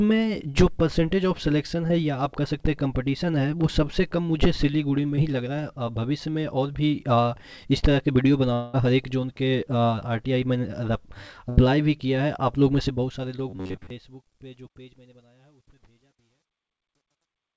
उसमें जो percentage of selection है या आप कह सकते हैं कंपटीशन है वो सबसे कम मुझे सिलीगुड़ी में ही लग रहा है भविष्य में और भी आ, इस तरह के वीडियो बनाऊंगा हर एक जोन के आरटीआई मैंने अप्लाई भी किया है आप लोग में से बहुत सारे लोग मुझे फेसबुक पे जो पेज मैंने बनाया है उसमें भेजा भी है तो अगर आप फेसबुक